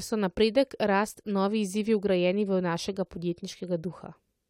so napredek, rast, novi izzivi vgrajeni v našega podjetniškega duha.